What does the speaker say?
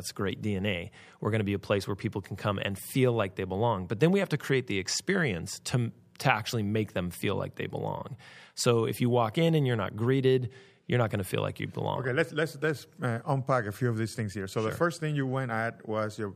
That's great DNA. We're going to be a place where people can come and feel like they belong, but then we have to create the experience to to actually make them feel like they belong. So if you walk in and you're not greeted, you're not going to feel like you belong. Okay, let's let's let's uh, unpack a few of these things here. So sure. the first thing you went at was your